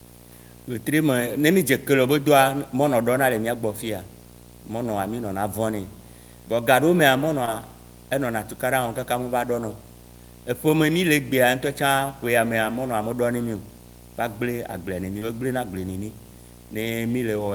Wetri me ne mì dze kele be dɔa, Mono ɖɔna le mìagbɔ fiya, Monoa, mì nɔna vɔ̃ nɛ, vɔ gaɖewo mea, Monoa enɔna tukaɖa wɔm kaka voa meva ɖɔna o. Eƒe yi me mì le egbea ŋtɔ tsã ƒeya mea Monoa meɖɔ ne mì o, va gble agblea ne mì o, egblena agblea ne mì, ne mì. Ne mì le wɔm